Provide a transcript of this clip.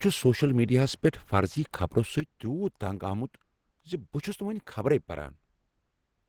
چھس سوشل میڈیاہس پیٹھ فرضی خبرو سۭتۍ تیوٗت تنٛگ آمت ز بہٕ چھس نہٕ وۄنۍ خبرے پران۔